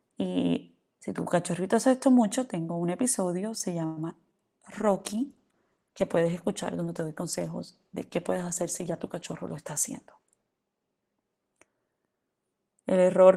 Y si tu cachorrito hace esto mucho, tengo un episodio, se llama Rocky, que puedes escuchar donde te doy consejos de qué puedes hacer si ya tu cachorro lo está haciendo. El error